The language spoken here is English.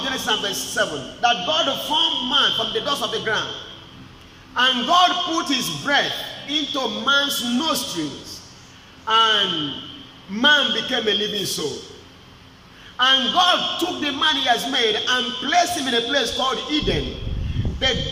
Genesis, verse 7, that God formed man from the dust of the ground and God put his breath into man's nostrils, and man became a living soul. And God took the man he has made and placed him in a place called Eden, the